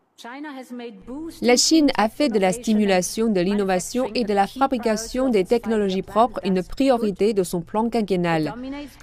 La Chine a fait de la stimulation de l'innovation et de la fabrication des technologies propres une priorité de son plan quinquennal.